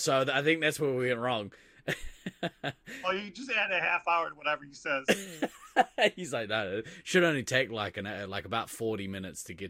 so I think that's where we went wrong. oh, you just add a half hour to whatever he says. He's like that. It should only take like an uh, like about forty minutes to get